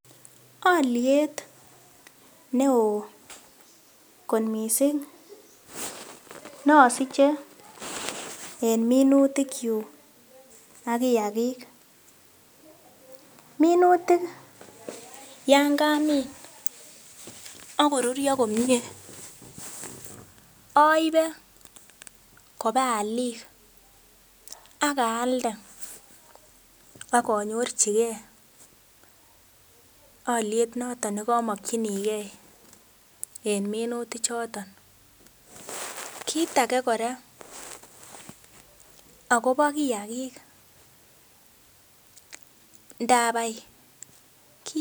Oliet neo kot mising nosiche en minutikyuk ak kiagik. Minutik yon kamin ak korurio komie aibe koba oliik ak aalde ak anyorchige oliet noton ne kamakyinige en minutichoton. Kit age kora agobo kiagik ndabai